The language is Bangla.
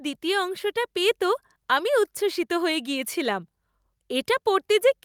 দ্বিতীয় অংশটা পেয়ে তো আমি উচ্ছ্বসিত হয়ে গিয়েছিলাম! এটা পড়তে যে